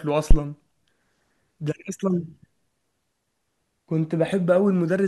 اكله اصلا ده أنا اصلا كنت بحب قوي المدرس